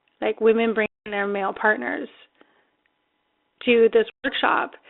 like women bringing their male partners to this workshop.